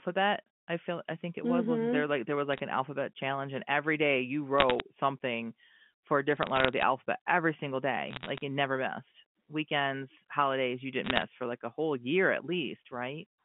alphabet. I feel I think it was mm-hmm. was there like there was like an alphabet challenge and every day you wrote something for a different letter of the alphabet every single day. Like you never missed weekends, holidays you didn't miss for like a whole year at least, right?